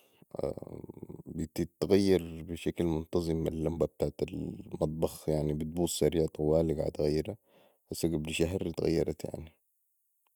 بتتغير بشكل منتظم المبه بتاعت المطبخ يعني بتبوظ سريع طوالي قعد اغيرا هسع قبل شهر اتغيرت يعني